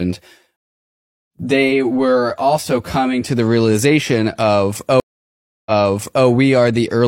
they were also coming to the realization of, oh, we are the